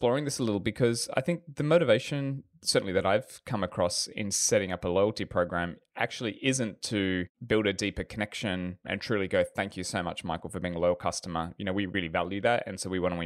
exploring this a little because I think the motivation, certainly that I've come across in setting up a loyalty program, actually isn't to build a deeper connection and truly go, thank you so much, Michael, for being a loyal customer. You know, we really value that. And so we want to